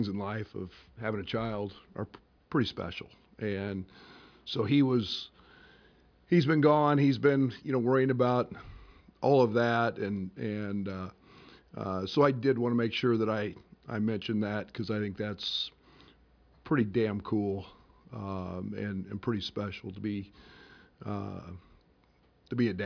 in life of having a child are pretty special. And so he was, he's been gone. He's been, you know, worrying about all of that. And, and uh, uh, so I did want to make sure that I, I mentioned that because I think that's pretty damn cool um, and, and pretty special to be, uh, to be a